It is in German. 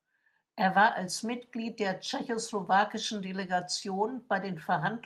Er war als Mitglied der tschechoslowakischen Delegation bei den